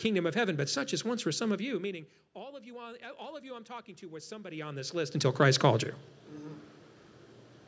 kingdom of heaven, but such as once were some of you, meaning all of you, on, all of you I'm talking to was somebody on this list until Christ called you.